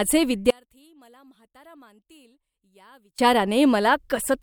माझे विद्यार्थी मला म्हातारा मानतील या विचाराने मला कसंतरी